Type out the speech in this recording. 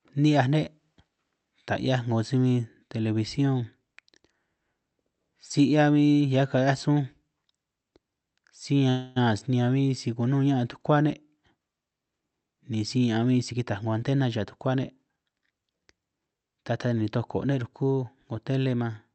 Ni'hiaj ne' taj 'hiaj si bin 'ngo telebision, si 'hia bin hiaj ki'hiaj sunj si ña'an asniñan bi si kunun ña'an tukua ne', ni si ña'an bin si kitaj 'ngo antena cha tukua ne', ta taj ni toko ne' ruku 'ngo tele man